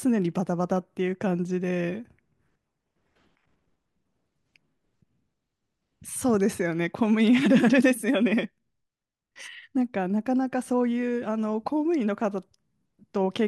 常にバタバタっていう感じでそうですよね公務員あるあるですよねなんか、なかなかそういう、あの、公務員の方と経